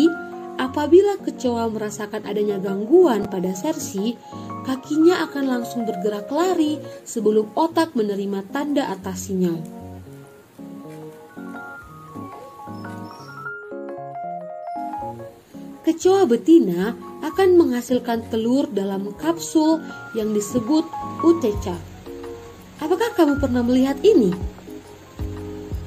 apabila kecoa merasakan adanya gangguan pada sersi, kakinya akan langsung bergerak lari sebelum otak menerima tanda atas sinyal. kecoa betina akan menghasilkan telur dalam kapsul yang disebut uteca. Apakah kamu pernah melihat ini?